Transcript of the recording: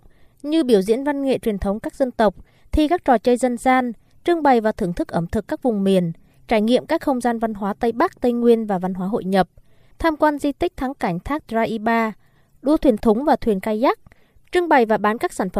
như biểu diễn văn nghệ truyền thống các dân tộc, thi các trò chơi dân gian, trưng bày và thưởng thức ẩm thực các vùng miền, trải nghiệm các không gian văn hóa Tây Bắc, Tây Nguyên và văn hóa hội nhập, tham quan di tích thắng cảnh thác Draiba, đua thuyền thúng và thuyền kayak, trưng bày và bán các sản phẩm